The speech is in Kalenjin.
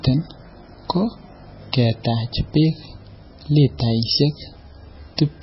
nii ko ketach beek litaishek tiptem